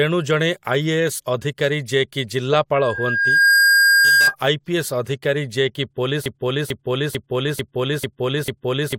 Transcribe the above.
ତେଣୁ ଜଣେ ଆଇ.ଏ.ଏସ୍. ଅଧିକାରୀ ଯେ କି ଜିଲ୍ଲାପାଳ ହୁଅନ୍ତି, କିମ୍ବା ଆଇ.ପି.ଏସ୍. ଅଧିକାରୀ ଯେ କି ପୋଲିସ୍